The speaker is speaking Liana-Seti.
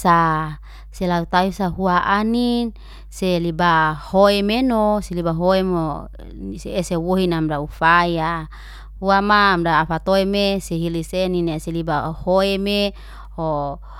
Selawuo taisa hua anin, seliba. Hoy meno, seliba ho'mo. Ni esi woy hinamdu ufayaa. Hua ma amda afatoy me sihili senines, seliba foy'me ho